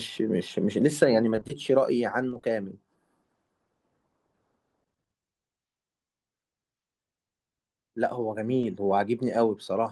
مش مش مش لسه يعني ما اديتش رأيي عنه كامل لا هو جميل هو عاجبني قوي بصراحة